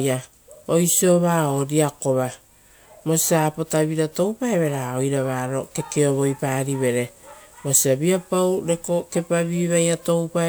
oisiova o riakova vosia apotavira toupaeve ra oira varo kekeovoiparivere. Vosa viapau reko kepavi vaia toupaeve